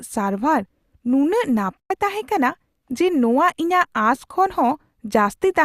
ᱥᱟᱨᱵᱷᱟᱨ ᱱᱩᱱᱟᱹᱜ ᱱᱟᱯᱟᱭ ᱛᱟᱦᱮᱸ ᱠᱟᱱᱟ ᱡᱮ ᱱᱚᱣᱟ ᱤᱧᱟᱹᱜ ᱟᱸᱥ ᱠᱷᱚᱱ ᱦᱚᱸ ᱡᱟᱹᱥᱛᱤ